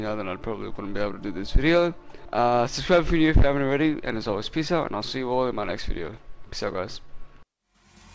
here, then I probably wouldn't be able to do this video. Uh, subscribe if you're new if you haven't already. And as always, peace out. And I'll see you all in my next video. Peace out, guys.